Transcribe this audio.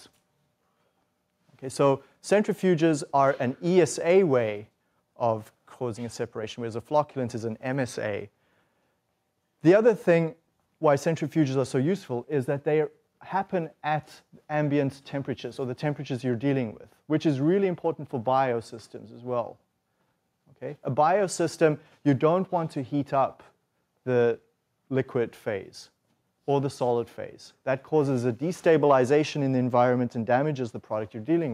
Okay, so centrifuges are an ESA way of causing a separation, whereas a flocculant is an MSA. The other thing why centrifuges are so useful is that they are happen at ambient temperatures or the temperatures you're dealing with, which is really important for biosystems as well. Okay? A biosystem, you don't want to heat up the liquid phase or the solid phase. That causes a destabilization in the environment and damages the product you're dealing